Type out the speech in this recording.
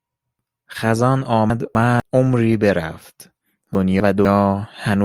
خزان آمد عمری برفت و دنیا هنوز